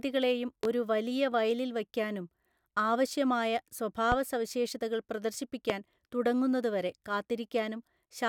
സന്തതികളെയും ഒരു വലിയ വയലിൽ വയ്ക്കാനും ആവശ്യമായ സ്വഭാവസവിശേഷതകൾ പ്രദർശിപ്പിക്കാൻ തുടങ്ങുന്നതുവരെ കാത്തിരിക്കാനും